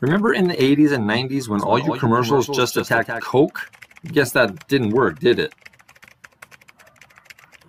remember in the 80s and 90s when all your commercials just attacked Coke? Guess that didn't work, did it?